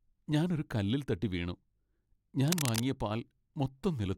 ഞാൻ ഒരു കല്ലിൽ തട്ടി വീണു. ഞാൻ വാങ്ങിയ പാൽ മൊത്തം നിലത്തു